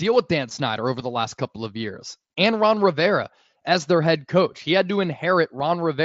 deal with Dan Snyder over the last couple of years and Ron Rivera as their head coach. He had to inherit Ron Rivera